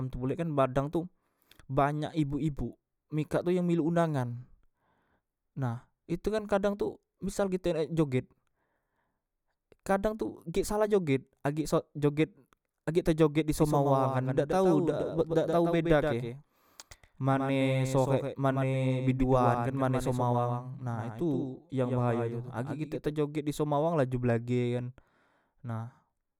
tu pulek kan kadang tu banyak ibuk ibuk mikak tu yang milu undangan nah itu kan kadang tu misal kitek nak joget kadang tu gek salah joget agek sek joget agek te joget di soma wang kan dak tau ku dak tau bedak e mane sohek mane biduan kan mane soma wang nah itu yang behayo tu agek kitek ke bejoget di soma wang kan agek belagekan nah